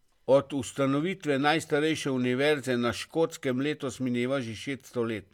Od ustanovitve najstarejše univerze na Škotskem letos mineva že šeststo let.